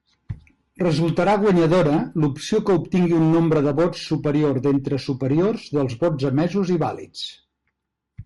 Resultarà guanyadora l'opció que obtingui un nombre de vots superior d'entre superiors dels vots emesos i vàlids.